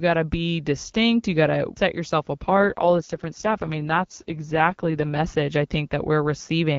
got to be distinct, you got to set yourself apart, all this different stuff. I mean, that's exactly the message I think that we're receiving